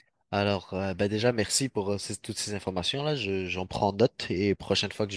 Alors, euh, ben déjà, merci pour euh, ces- toutes ces informations-là. Je, j'en prends note et prochaine fois que je